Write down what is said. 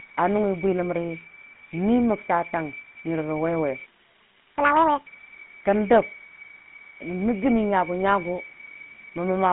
a nʊngi bwilom ri n'ni məksatang yire rə waiwe kən dem nəngəni nyagʊ nyagʊ mən məmmaa